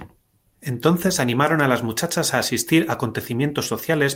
Entonces animaron a las muchachas a asistir acontecimientos sociales